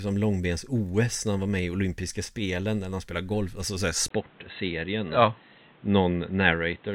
som långbens-OS när han var med i olympiska spelen När han spelar golf, alltså såhär sportserien ja. Någon narrator